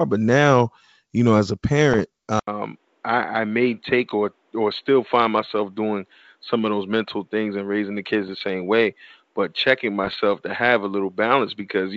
but now, you know, as a parent, um, I, I may take or or still find myself doing some of those mental things and raising the kids the same way, but checking myself to have a little balance because